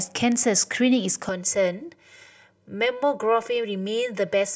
cancer screening is concerned mammography remain the best